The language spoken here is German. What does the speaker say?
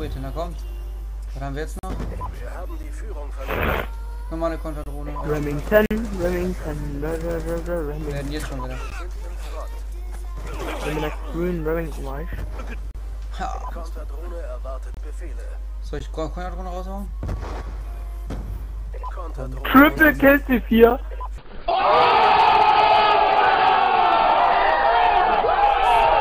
na kommt. Was haben wir jetzt noch? Wir haben die Führung verloren. Normale Konterdrohne. Remington, Remington, Remington. Wir werden jetzt schon wieder grünen Bereich. Ja. Soll ich Konterdrohne raushauen? Triple Kill C4! Oh!